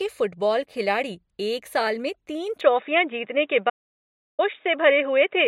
के फुटबॉल खिलाड़ी एक साल में तीन ट्राफियां जीतने के जोश से भरे हुए थे।